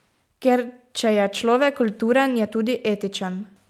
Ker če je človek kulturen, je tudi etičen.